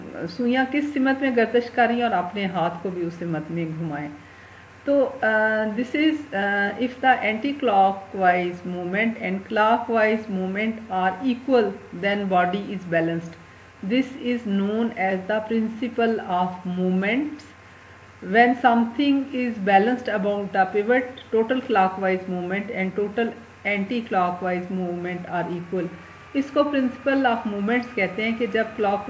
सुइयाँ किस सिमत में गर्दश कर रही हैं और अपने हाथ को भी उस सिमत में घुमाएं तो this is if the anti clock wise movement and clock wise movement are equal then body is balanced this is known as the principle of movements when something is balanced about the pivot total clockwise movement and total anti clockwise movement are equal इसको principle of movements कहते हैं कि जब clockwise